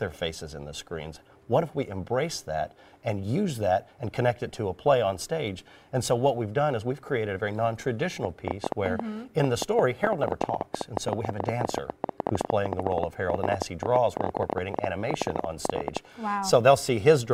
their faces in the screens? What if we embrace that and use that and connect it to a play on stage? And so what we've done is we've created a very non-traditional piece where mm-hmm. in the story Harold never talks, and so we have a dancer who's playing the role of Harold. And as he draws, we're incorporating animation on stage. Wow. So they'll see his